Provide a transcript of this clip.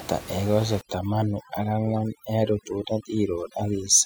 iekosiek tamanu ak angwa en rutunet iror ak iser.